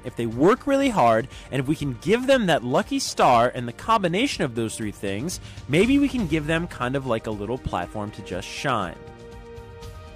if they work really hard, and if we can give them that lucky star, are and the combination of those three things, maybe we can give them kind of like a little platform to just shine.